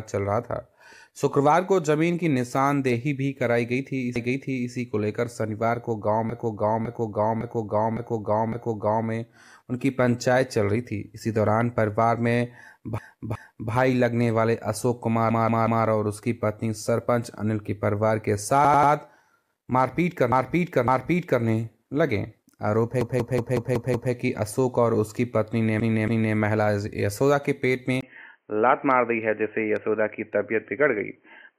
चल रहा था शुक्रवार को जमीन की निशानदेही भी कराई गई थी इसी को लेकर शनिवार को गांव में उनकी पंचायत चल रही थी इसी दौरान परिवार में भाई लगने वाले अशोक कुमार और उसकी पत्नी सरपंच अनिल के परिवार के साथ मारपीट करने लगे आरोप है कि अशोक और उसकी पत्नी ने महिला यशोदा के पेट में लात मार दी है जिससे यशोदा की तबीयत बिगड़ गई